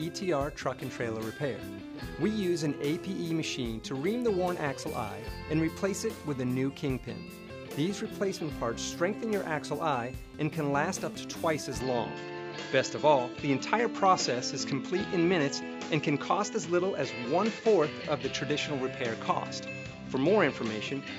ETR Truck and Trailer Repair. We use an APE machine to ream the worn axle eye and replace it with a new kingpin. These replacement parts strengthen your axle eye and can last up to twice as long, Best of all, the entire process is complete in minutes and can cost as little as one-fourth of the traditional repair cost. For more information,